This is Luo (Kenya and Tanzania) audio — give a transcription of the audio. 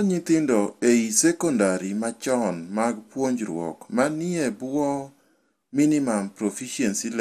nyithindo ei secondary machon mag puonjruok manie e bwoo minimum profiency